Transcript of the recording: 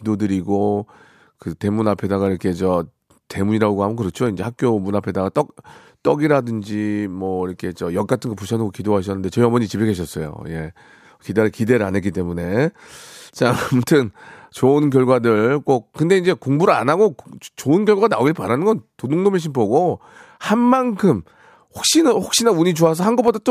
기도드리고 그 대문 앞에다가 이렇게 저 대문이라고 하면 그렇죠. 이제 학교 문 앞에다가 떡 떡이라든지 뭐 이렇게 저 역 같은 거 부셔놓고 기도하셨는데 저희 어머니 집에 계셨어요. 예. 기다려 기대를 안 했기 때문에 자 아무튼 좋은 결과들 꼭 근데 이제 공부를 안 하고 좋은 결과가 나오길 바라는 건 도둑놈의 심보고 한 만큼 혹시나 혹시나 운이 좋아서 한 것보다